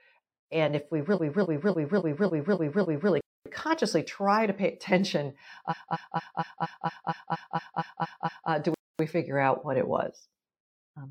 and if we really consciously try to pay attention uh, do we figure out what it was um,